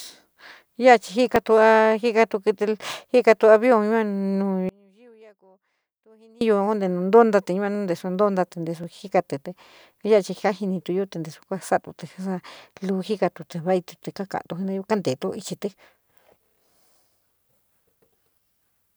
ya chí jikatu, jikatu kí, jikatu avion nu nayúí koo to jintyo konte nu ntontetí, ínese ntodí fí masa jikateí yo chr kajinriyo te natasa satúlí lu jikateí te váití te kakateyo jenayo, kanteeto ichití.